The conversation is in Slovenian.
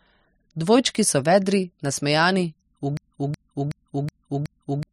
Dvojčki so vedri, nasmejani, v